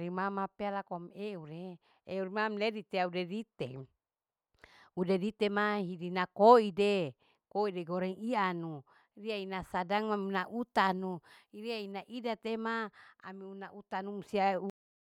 pariu mama pea lakom eure. eure mam ledite au redite udedite mai hidina koide, koide goreng ianu rieina sadang mam una utanu irie ina ida te ma ami una utanu siau